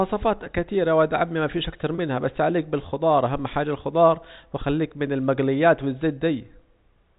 الوصفات كتيرة يا واد عمي بس عليك بالخضار أهم حاجة الخضار وخليك من المجليات والزيت دي